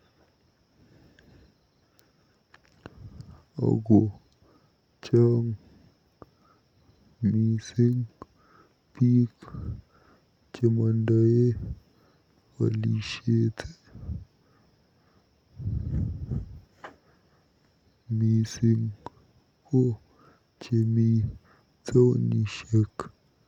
ako chaang mising biiik chemondoe olisiet mising ko chemi taonisiek